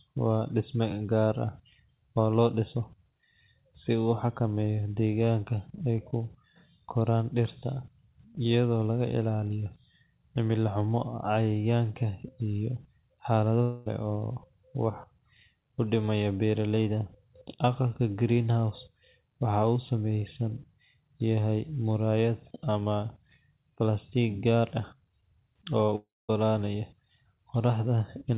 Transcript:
waa dhisme gaar ah oo loo dhiso si uu u xakameeyo deegaanka ay ku koraan dhirta, iyadoo laga ilaaliyo cimilo xumo, cayayaanka, iyo xaalado kale oo wax u dhimaya beeralayda. Aqalka greenhouse waxa uu ka samaysan yahay muraayad ama balaastiig gaar ah oo oggolaanaya qoraxdu in